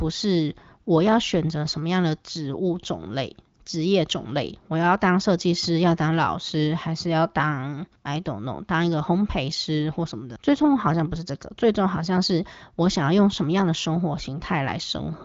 不是我要选择什么样的植物种类、职业种类，我要当设计师、要当老师，还是要当 I don't know，当一个烘焙师或什么的。最终好像不是这个，最终好像是我想要用什么样的生活形态来生